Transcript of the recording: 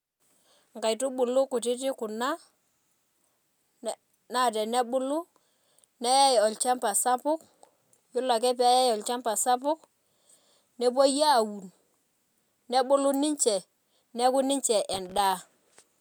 Nkaitubulu kutitik kuna, naa tenebulu, neyai olchamba sapuk, yiolo ake peyai olchamba sapuk, nepoi aun, nebulu ninche, neeku ninche endaa.